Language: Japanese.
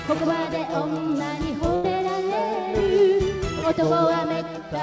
ここまで女に惚れられる男はめった